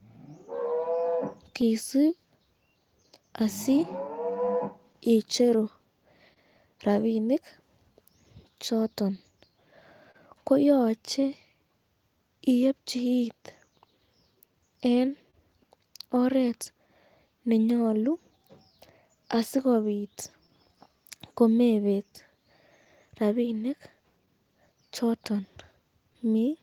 kisub asi icheru rapinik choton, koyache iebchi it eng oret nenyalu, asikobit komebet rapinik choton mi